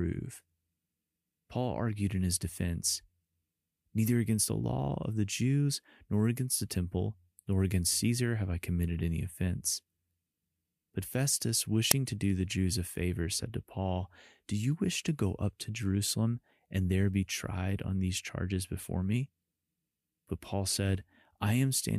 prove. Paul argued in his defense, Neither against the law of the Jews, nor against the temple, nor against Caesar have I committed any offense. But Festus, wishing to do the Jews a favor, said to Paul, Do you wish to go up to Jerusalem and there be tried on these charges before me? But Paul said, I am standing